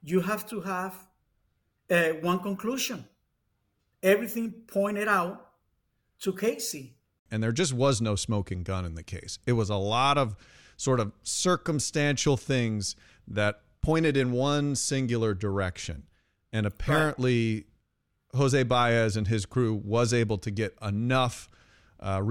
you have to have uh, one conclusion. Everything pointed out to Casey. And there just was no smoking gun in the case. It was a lot of sort of circumstantial things that pointed in one singular direction. And apparently, right. Jose Baez and his crew was able to get enough uh,